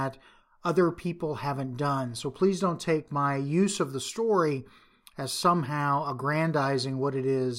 other people haven't done. So please don't take my use of the story as somehow aggrandizing what it is